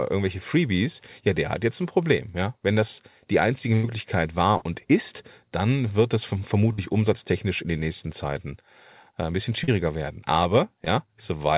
irgendwelche Freebies, ja, der hat jetzt ein Problem, ja. Wenn das die einzige Möglichkeit war und ist, dann wird das vermutlich umsatztechnisch in den nächsten Zeiten äh, ein bisschen schwieriger werden. Aber, ja, survive